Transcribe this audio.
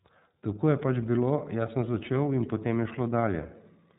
Tako je pač bilo, jaz sem začel in potem je šlo dalje.